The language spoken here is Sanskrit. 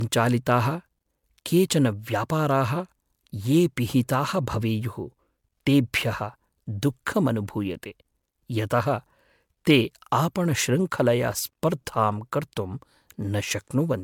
सञ्चालिताः केचन व्यापाराः ये पिहिताः भवेयुः, तेभ्यः दुःखमनुभूयते। यतः ते आपणशृङ्खलया स्पर्धां कर्तुं न शक्नुवन्ति।